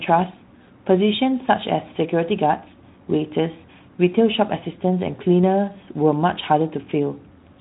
contrast positions such as security guards waiters retail shop assistants and cleaners were much harder to fill